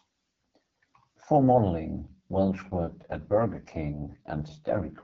Before modeling, Walsh worked at Burger King and Dairy